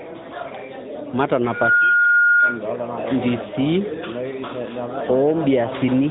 Matanapaki ndisii oobiasini